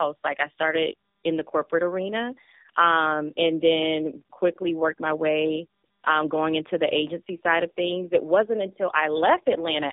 Like I started in the corporate arena um, and then quickly worked my way um, going into the agency side of things. It wasn't until I left Atlanta,